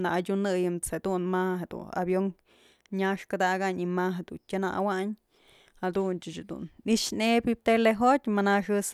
na'a adyunëyëmëts jedun ma'a jedun avion nyaxkadakayn y ma'a jedun tyënawyn jaduntyëch dun i'ixë ebyëji'ib tele jotyë mana xë